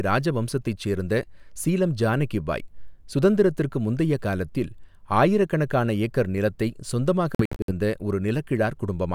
ராஜவம்சத்தைச் சேர்ந்த சீலம் ஜானகி பாய், சுதந்திரத்திற்கு முந்தைய காலத்தில் ஆயிரக்கணக்கான ஏக்கர் நிலத்தை சொந்தமாக வைத்திருந்த ஒரு நிலகிழார் குடும்பமாகும்.